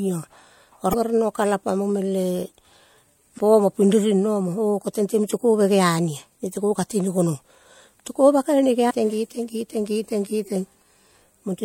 ngionga. Oro gere no kalap amomeng le mapomo ping riring nomo o-ko tente muteko begeannea. Nete ko ka tene gonong. Mutiko bakelne geane geteng, geteng, geteng, geteng mote